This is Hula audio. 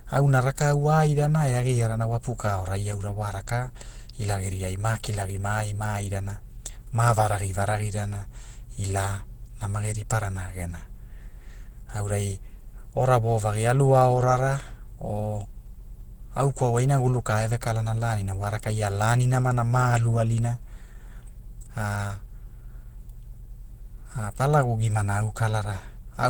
Auna rakau a airana e agiarana wa puka aorai wa raka, ila geria maa kilagi maai maai rana, ma varagi varagirana, ila, na mage riparana gena, aurai, ora vovagi alu au orara, o au kwaua inagulu ka e ve kalana lanina wa raka ia lani namana ma alu alina Palagugimana au kalara,